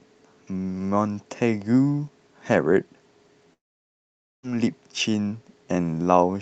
Montague Harrod Wong Lip Chin and Lau